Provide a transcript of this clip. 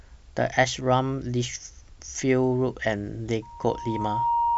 The Ashram Lichfield Road and Lengkok Lima